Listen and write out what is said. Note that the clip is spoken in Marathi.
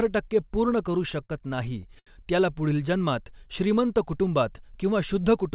टक्के पूर्ण करु शकत नाही त्याला पुढील जन्मात श्रीमंत कृटुंबात किंवा शुद्ध